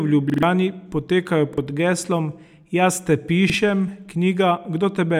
v Ljubljani potekajo pod geslom Jaz te pišem, knjiga, kdo te